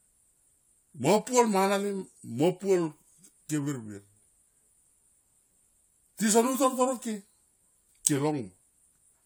mo pu va mana lem mo pual ke birbir tison utor toro ke, ke long ma